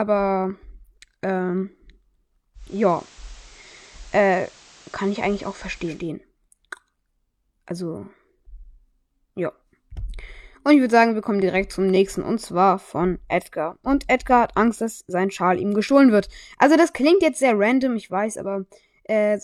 aber ähm, ja, äh, kann ich eigentlich auch verstehen. Also, ja. Und ich würde sagen, wir kommen direkt zum nächsten und zwar von Edgar. Und Edgar hat Angst, dass sein Schal ihm gestohlen wird. Also das klingt jetzt sehr random, ich weiß, aber äh,